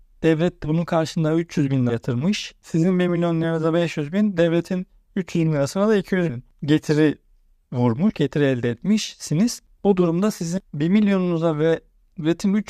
Devlet bunun karşılığında 300 bin yatırmış. Sizin 1 milyon liranıza 500 bin, devletin 300 bin lirasına da 200 bin getiri vurmuş, getiri elde etmişsiniz. Bu durumda sizin 1 milyonunuza ve devletin 300